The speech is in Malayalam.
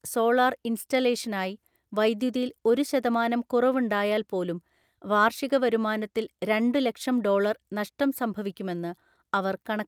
സോളാർ ഇൻസ്റ്റാളേഷനായി വൈദ്യുതിയിൽ ഒരു ശതമാനം കുറവുണ്ടായാൽ പോലും, വാർഷിക വരുമാനത്തിൽ രണ്ടു ലക്ഷം ഡോളര്‍ നഷ്ടം സംഭവിക്കുമെന്ന് അവർ